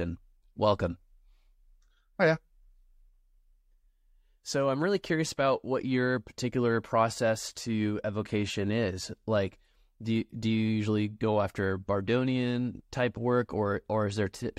Welcome. Oh yeah. So I'm really curious about what your particular process to evocation is. Like, do you, do you usually go after Bardonian type work, or or is there t-